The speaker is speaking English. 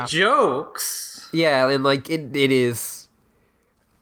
jokes. Yeah, and like it, it is